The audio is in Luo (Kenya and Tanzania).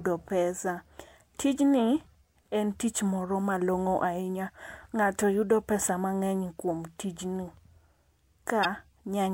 pesa. Tijni e tich moro malong'o ahinya. Ng'ato yudo pesa mang'eny kuom tijni ka nyanya